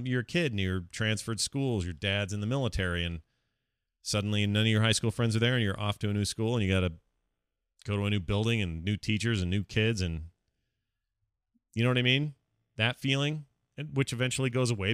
you're a kid and you're transferred schools, your dad's in the military, and suddenly none of your high school friends are there, and you're off to a new school, and you got to go to a new building and new teachers and new kids, and you know what I mean? That feeling, which eventually goes away